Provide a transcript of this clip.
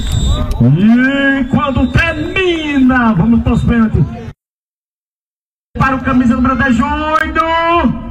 E quando termina, vamos para os pênaltis. Para o camisa número 10, Júnior.